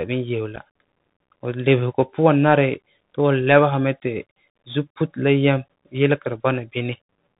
bini yeu la. Fu lebesego puan nari ti fu lɛbesera mɛ ti zuputo la yɛm yilegerɛ bɔna bini.